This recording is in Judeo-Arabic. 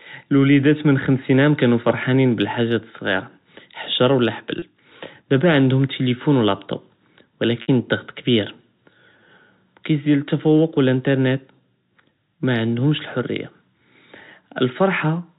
לולידאת מן חמסטין עאם קאנו פרחאנין בלהאג'את א-ס'עירה, حجر וולה אלחבל, ולקין דבא ענדהם טלפון ולפטופ, ולקין א-ד'غط כביר, קייזיד אלתפוק ואלאינטרנט מאעندהם אלחריה, אלפרחה